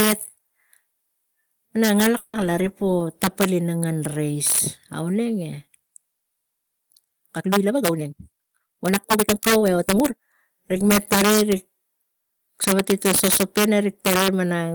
pelet la ina ngalakek lava riga po tapal ina ngen reis auneng e kak lui lava ga auneng. Wo nak kuki tang kau o vo tang ur, rik me tarai e rik savati tang sosopen kula rik tarai malang